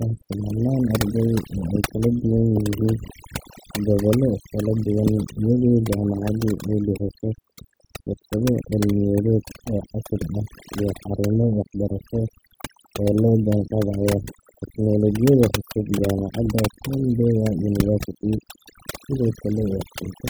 kumannaan arday ah oo ka kala yimid gobollo kala duwan, iyadoo jaamacaddu ay bixiso fursado cilmiyeed oo casri ah iyo xarumo waxbarasho oo la jaan qaadaya teknolojiyadda cusub. Jaamacadda Tom Mboya University sidoo kale waxay ka